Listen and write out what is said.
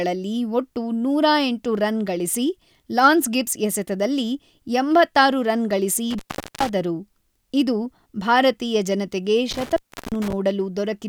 ಒಟ್ಟು ೧೦೮ ರನ್ ಗಳಿಸಿ, Lance Gibbs ಎಸೆತದಲ್ಲಿ ೮೬ ರನ್ ಗಳಿಸಿ ಬೌಲ್ಡಾದರು, ಇದು ಭಾರತೀಯ ಜನತೆಗೆ ನೋಡಲು ದೊರಕಿದ